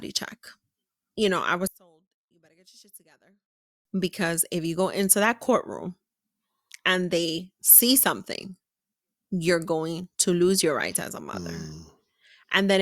check you know, I was told you better get your shit together because if you go into that courtroom and they see something, you're going to lose your rights as a mother. Mm. And then